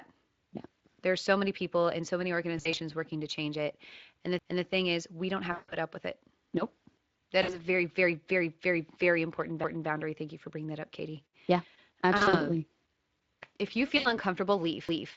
Yeah. There's so many people and so many organizations working to change it. And the thing is, we don't have to put up with it. Nope. That very, very, very, very, very important boundary. Thank you for bringing that up, Katie. Yeah, absolutely. Um, if you feel uncomfortable, leave.